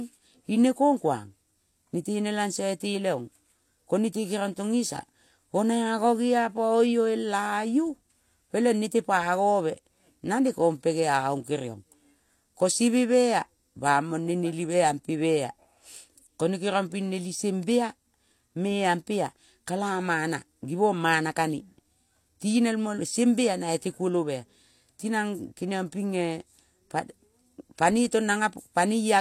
ne kong kuang nete nelaiso iteleong. Konete kenong tong esia kona eango ngeapo oio ela iu peleng nete pagobe na ne kong peseaong keriong. Ko sebe mea bamang ne nelibe ampe mea. Kone keriong ping neli sembe-a me ampea kala mana givong mana kane. Tinel mole, sembea naite kuolobe. Tinang keniong pinge panoi tong nanga panoi a